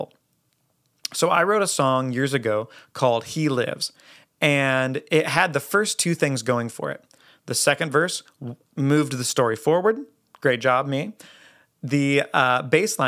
So, I wrote a song years ago called He Lives, and it had the first two things going for it. The second verse moved the story forward. Great job, me. The uh, bass line